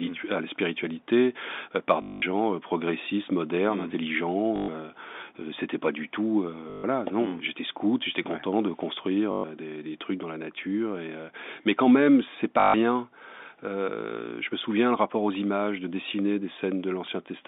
spiritualité euh, par gens euh, progressistes, modernes, mm. intelligents. Euh, c'était pas du tout, voilà, non. Mm. J'étais scout, j'étais content de construire des, trucs dans la nature. mais quand même, c'est pas rien euh, je me souviens de rapport aux images, de dessiner des scènes de l'Ancien